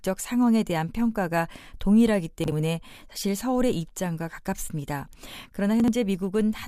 상황에 대한 평가가 동일하기 때문에 사실 서울의 입장과 가깝습니다. 그러나 현재 미국은